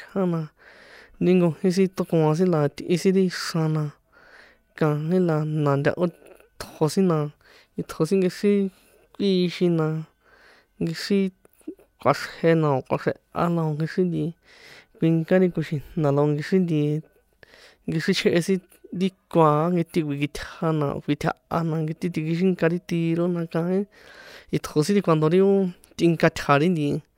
chochjan na, ti nkojín sin tokoan sin la tꞌi sin ri xran na kaín la na̱ ntahó ṭjo sin na, ṭjo sin nkexrí kꞌuixin na, nkexrí kꞌuaxrje la o̱ kꞌuaxrjeha la o̱ nkexrí nti kuinka ri koxi̱jna̱ la o̱ nkexrí nti, nkexrí chjehe sin ri ko a a nketi kuikꞌitja na o̱ kꞌuitjaha na nketi tikitsínka ri tiro na kaín iṭjo sin ri cuando ri ó tꞌinka tja̱ ri nti.